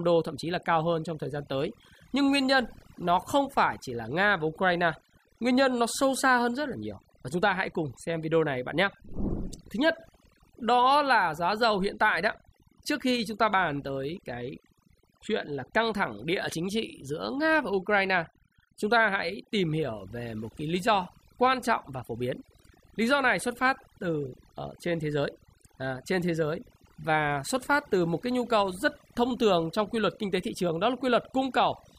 đô thậm chí là cao hơn trong thời gian tới. Nhưng nguyên nhân nó không phải chỉ là Nga và Ukraine, nguyên nhân nó sâu xa hơn rất là nhiều. Và chúng ta hãy cùng xem video này bạn nhé. Thứ nhất, đó là giá dầu hiện tại đó trước khi chúng ta bàn tới cái chuyện là căng thẳng địa chính trị giữa Nga và Ukraine, chúng ta hãy tìm hiểu về một cái lý do quan trọng và phổ biến. Lý do này xuất phát từ ở ờ, trên thế giới, à, trên thế giới và xuất phát từ một cái nhu cầu rất thông thường trong quy luật kinh tế thị trường đó là quy luật cung cầu.